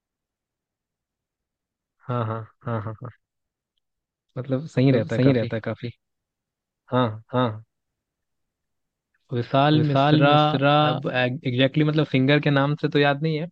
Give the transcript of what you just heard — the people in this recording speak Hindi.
हाँ हाँ हाँ हाँ हाँ मतलब सही रहता है काफी हाँ विशाल मिश्रा अब एग्जैक्टली मतलब सिंगर के नाम से तो याद नहीं है